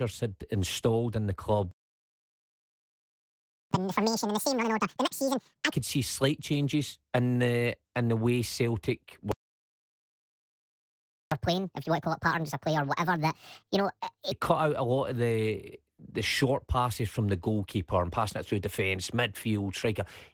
had installed in the club and the formation and the same running order, the next season, I could see slight changes in the in the way Celtic were playing, if you want to call it patterns of play or whatever. That you know, it, cut out a lot of the the short passes from the goalkeeper and passing it through defence, midfield, striker.